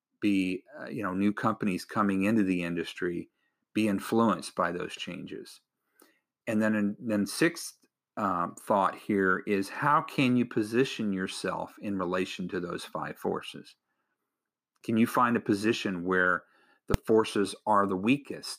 be, uh, you know, new companies coming into the industry be influenced by those changes? And then, and then sixth um, thought here is how can you position yourself in relation to those five forces? Can you find a position where the forces are the weakest?